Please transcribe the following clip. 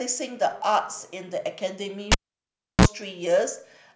practising the arts in the academy three years